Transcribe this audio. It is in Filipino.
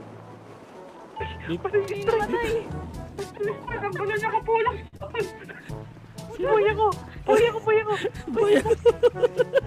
Patay, patay. Patay, patay. Patay, patay. Patay, patay. Patay, patay. Patay, patay. Buhay ako, buhay ako! Buhay ako!